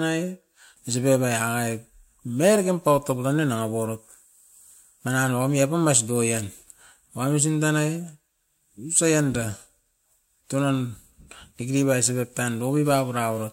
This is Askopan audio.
danai osip pe aip, berkim paut tovine na aboro manan ami apam masdoi ian. Aus inda nai usai anda tunan diki dibai sebep pando ibabura bura,